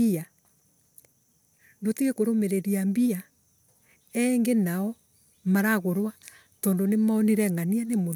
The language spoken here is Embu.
mbia Ndutige kurumiriria mbia. Engi nao maragurwa tondu nimonire ngania